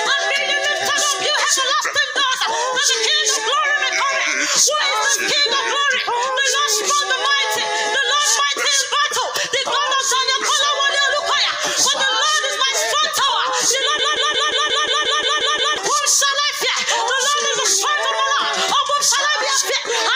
and be the lift up your head to She gives glory and glory. Who is the King of glory? The Lord strong, the mighty. The Lord mighty in battle. The God of Daniel, call look higher. the Lord is my strong tower. The Lord Whom shall I fear? The Lord is the strength of my life. Of whom shall I be afraid? I